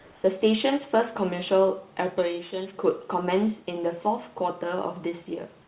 the station's first commercial operations could commence in the fourth quarter of this year